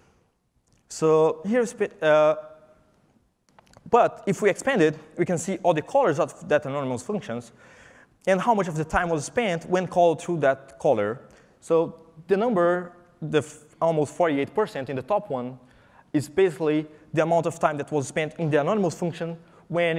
So here's uh, but if we expand it, we can see all the callers of that anonymous functions and how much of the time was spent when called through that caller. So the number, the almost 48% in the top one, is basically the amount of time that was spent in the anonymous function when